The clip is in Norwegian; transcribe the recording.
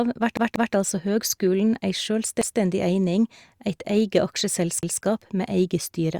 av vert altså høgskulen ei sjølvstendig eining, eit eige aksjeselskap med eige styre.